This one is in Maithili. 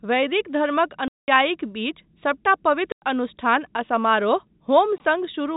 वैदिक धर्मक अनुयायीक बीच सबटा पवित्र अनुष्ठान आ समारोह होम सङ्ग शुरू